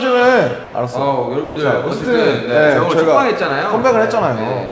말자네 알았어 어, 여러분들 자, 어쨌든 네, 네, 저희가 첫방 했잖아요 컴백을 했잖아요 네,